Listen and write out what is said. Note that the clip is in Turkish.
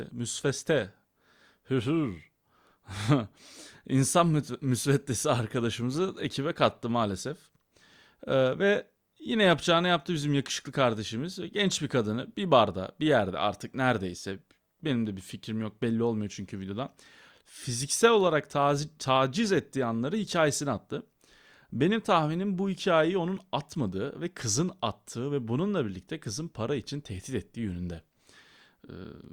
müsfeste, hürhür, insan müsveddesi arkadaşımızı ekibe kattı maalesef. Ee, ve Yine yapacağını yaptı bizim yakışıklı kardeşimiz. Genç bir kadını bir barda bir yerde artık neredeyse benim de bir fikrim yok belli olmuyor çünkü videodan. Fiziksel olarak taciz, taciz ettiği anları hikayesini attı. Benim tahminim bu hikayeyi onun atmadığı ve kızın attığı ve bununla birlikte kızın para için tehdit ettiği yönünde. Ee,